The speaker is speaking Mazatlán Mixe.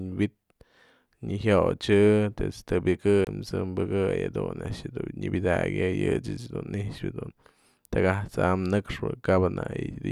wi'it nyjiotyë tyat's tey pëkëy nyamsëm pëkëy jadun a'ax dun nyabëdakyë yë ech dun ni'ixpë dun takat'sam nëkxpë kap jadun i'ijtë